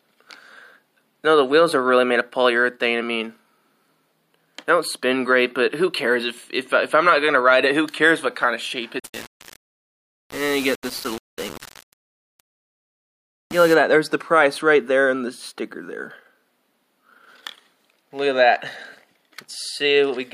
no the wheels are really made of polyurethane. I mean, they don't spin great, but who cares if if if I'm not gonna ride it? Who cares what kind of shape it's in? And you get this little thing. Yeah, look at that. There's the price right there and the sticker there. Look at that. Let's see what we